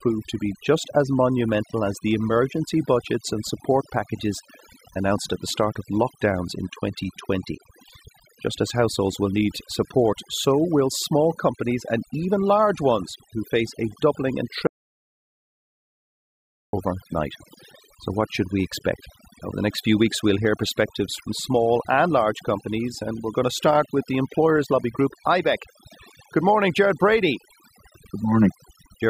prove to be just as monumental as the emergency budgets and support packages announced at the start of lockdowns in 2020. Just as households will need support, so will small companies and even large ones who face a doubling and tripling overnight. So, what should we expect? Over the next few weeks, we'll hear perspectives from small and large companies, and we're going to start with the employers' lobby group, IBEC. Good morning, Gerard Brady. Good morning.